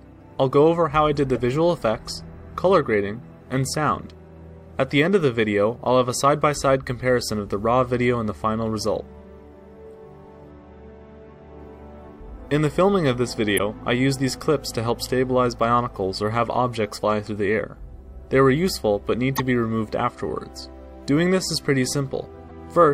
I'll go over how I did the visual effects, color grading, and sound. At the end of the video, I'll have a side-by-side -side comparison of the raw video and the final result. In the filming of this video, I used these clips to help stabilize bionicles or have objects fly through the air. They were useful, but need to be removed afterwards. Doing this is pretty simple.